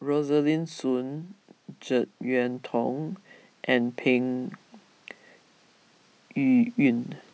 Rosaline Soon Jek Yeun Thong and Peng Yuyun